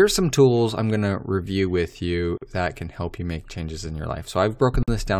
some tools I'm going to review with you that can help you make changes in your life. So I've broken this down